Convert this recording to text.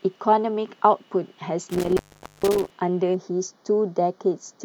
economic output has under his two decades